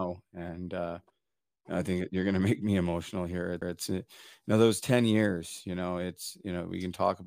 know, and uh, I think you're going to make me emotional here. It's you know those ten years. You know, it's you know we can talk